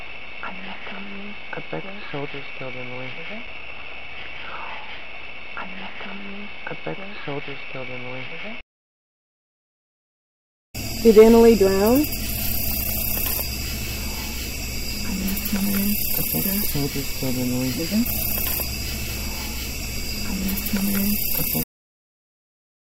I bet the soldiers killed Emily. I bet the soldiers killed Emily. Did Emily drown? I bet the soldiers killed Emily. I bet the